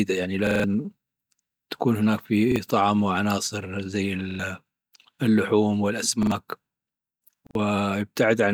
يعني لازم تكون هناك في طعامه عناصر زي اللحوم والأسماك ويبتعد عن